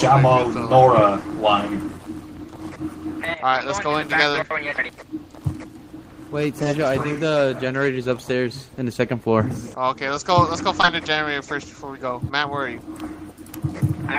Shamo Nora line. Alright, let's go in together. Wait, Tejo, I think the generator's upstairs in the second floor. Okay, let's go. Let's go find a generator first before we go. Matt, where are you? I